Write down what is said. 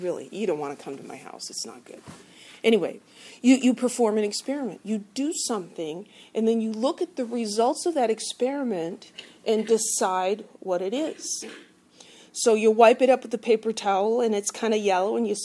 really, you don't want to come to my house. It's not good. Anyway, you, you perform an experiment. You do something, and then you look at the results of that experiment and decide what it is. So you wipe it up with a paper towel and it's kind of yellow and you